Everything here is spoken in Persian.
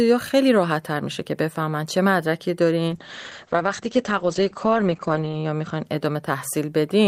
ها خیلی راحت تر میشه که بفهمن چه مدرکی دارین و وقتی که تقاضای کار میکنین یا میخواین ادامه تحصیل بدین